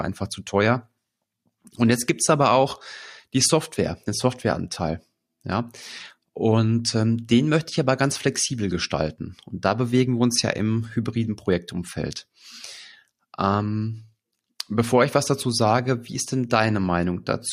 einfach zu teuer. Und jetzt gibt es aber auch die Software, den Softwareanteil. Ja. Und ähm, den möchte ich aber ganz flexibel gestalten. Und da bewegen wir uns ja im hybriden Projektumfeld. Ähm, bevor ich was dazu sage, wie ist denn deine Meinung